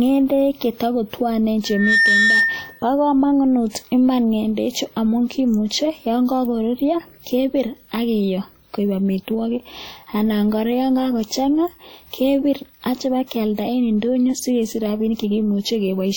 ng'endek che togotwonen che miten mbar. Bo komonut iman ng'endechu amun kimuche yon kogoruryo kebir ak kiiyo koik amitwogik. Anan kora yon kagochang'a, kebir asi kiba kialda en ndonyo asi kesich rabinik che kimuche keboishen.